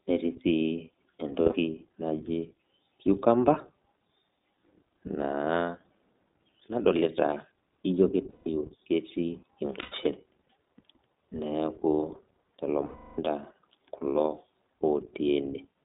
Netii si entoki naji cucumber, naa nadolita ijo kitayu ketii inkwashen. Neeku lelo matunda kulo otii ene.